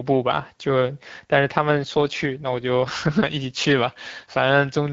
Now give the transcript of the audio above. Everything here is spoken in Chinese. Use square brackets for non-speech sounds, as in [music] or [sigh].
步吧，就但是他们说去，那我就 [laughs] 一起去吧。反正中